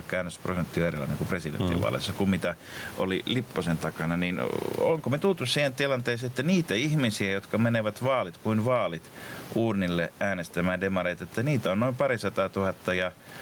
vaikka äänestysprosentti on erilainen kuin presidentinvaaleissa, mm. kuin mitä oli Lipposen takana. Niin onko me tultu siihen tilanteeseen, että niitä ihmisiä, jotka menevät vaalit kuin vaalit uurnille äänestämään demareita, että niitä on noin parisataa tuhatta ja